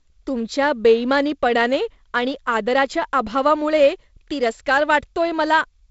तुमच्या बेईमानीपणाने आणि आदराच्या अभावामुळे तिरस्कार वाटतोय मला.